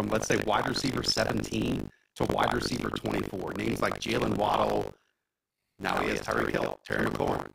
let's say wide receiver 17 to wide receiver 24. Names like Jaylen Waddle. Now he has Tyreek Hill, Terry McLaurin